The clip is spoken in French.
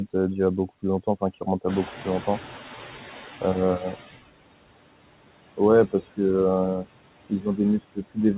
euh, d'il y a beaucoup plus longtemps, enfin qui remonte à beaucoup plus longtemps. Euh, ouais, parce que euh, ils ont des muscles plus